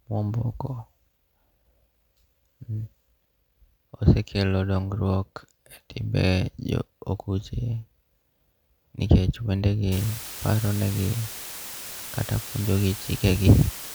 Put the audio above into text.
Mwomboko osekelo dongruok e timbe okuche nikech wende gi paro negi kata puonjo gi chikegi